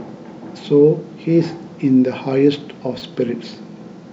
so he's in the highest of spirits